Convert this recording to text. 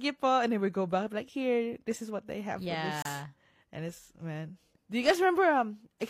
you po. And then we go back. Like, here, this is what they have yeah. for this. And it's, man. Do you guys remember um